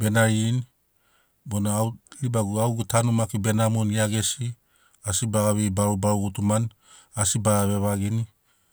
be naririni bona au ribagu au gegu tanu maki be namoni gia gesi asi baga vei barubaruni asi baga vevagini